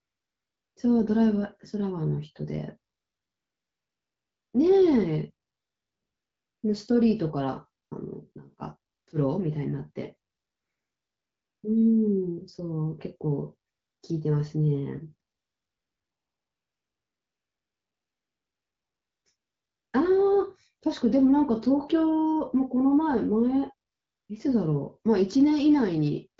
そう、ドライフラワーの人で。ねえ、ストリートから、あの、なんか、プロみたいになって。うん、そう、結構聞いてますね。ああ、確かでもなんか東京、もうこの前、前、いつだろう。まあ1年以内に